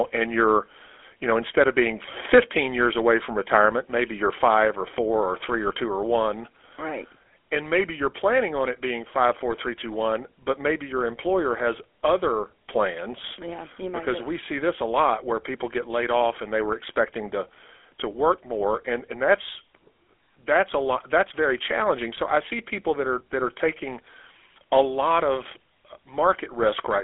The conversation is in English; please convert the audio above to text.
and you're you know instead of being 15 years away from retirement maybe you're 5 or 4 or 3 or 2 or 1 right and maybe you're planning on it being 54321 but maybe your employer has other plans yeah because get. we see this a lot where people get laid off and they were expecting to to work more and and that's that's a lot that's very challenging so i see people that are that are taking a lot of market risk right